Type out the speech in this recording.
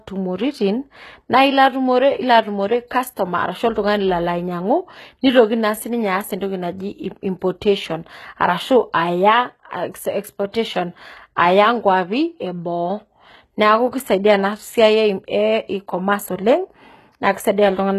tumoritin. naa ilo atumore customer ashu oltungani, Lolo ainyiangu, nitoki naa sii ninye aas entoki naji importation arashu aya exportation aya nkuapi eboo.